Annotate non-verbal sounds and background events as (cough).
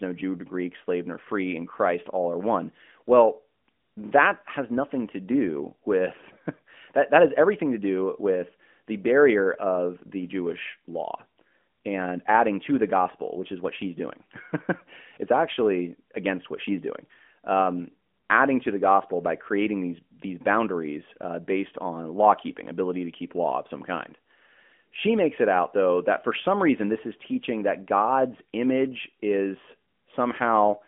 no Jew or Greek, slave nor free, in Christ all are one. Well, that has nothing to do with (laughs) that that has everything to do with the barrier of the Jewish law and adding to the gospel, which is what she's doing. (laughs) it's actually against what she's doing. Um, adding to the gospel by creating these these boundaries uh, based on law keeping, ability to keep law of some kind. She makes it out though that for some reason this is teaching that God's image is somehow